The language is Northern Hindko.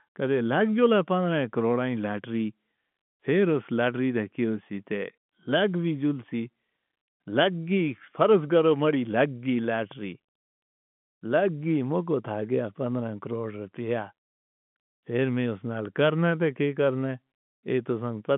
کبھی لگ جولا ہے! پندرہ کروڑاں لاتری! پھر اس لاتری دا کیا ہو سی تے؟ لگ وی جول سی! لگی فرض کرو مری لگی، لاتری لگی مکو تھا گیا پندرہ کروڑ رپیہ! پھر میں اسنال کرنا تے کیا کرنا ہے؟ یہ تسنگ